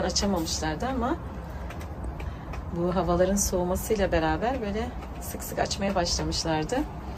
açamamışlardı ama bu havaların soğumasıyla beraber böyle sık sık açmaya başlamışlardı.